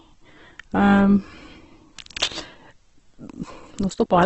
Nå stoppa jeg litt.